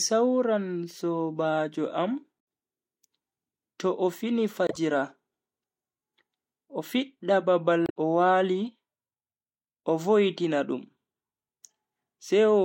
sawran sobajo am to o fini fajjira o fidda babal o wali o vo'itina dum, sai o